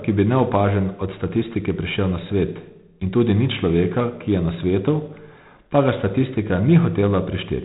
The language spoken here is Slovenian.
ki bi neopažen od statistike prišel na svet, in tudi ni človeka, ki je na svetu, pa ga statistika ni hotela prišteti.